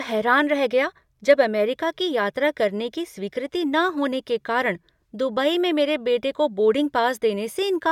हैरान रह गया जब अमेरिका की यात्रा करने की स्वीकृति न होने के कारण दुबई में मेरे बेटे को बोर्डिंग पास देने से इनकार